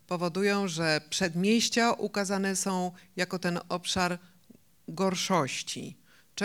powodują, że przedmieścia ukazane są jako ten obszar gorszości,